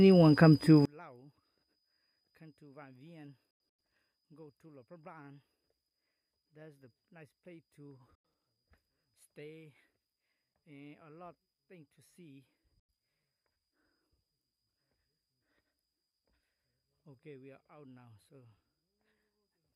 anyone come to Lao, come to Vang Vieng, go to Luang Prabang. That's the nice place to stay and a lot thing to see. Okay, we are out now, so